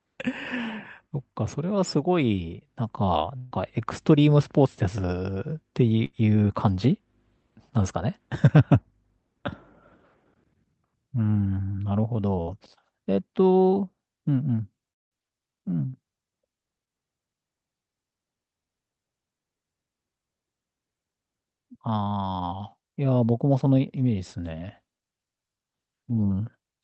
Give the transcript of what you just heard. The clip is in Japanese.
そっか、それはすごい、なんか、なんかエクストリームスポーツですっていう感じなんですかね。うーん、なるほど。えっと、うんうん、うん。ああ、いやー、僕もそのイメージですね。うん。